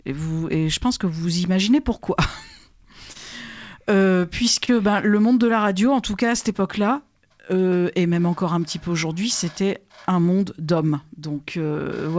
Et, vous, et je pense que vous vous imaginez pourquoi. Euh, puisque ben, le monde de la radio, en tout cas à cette époque-là, euh, et même encore un petit peu aujourd'hui, c'était un monde d'hommes. Donc euh,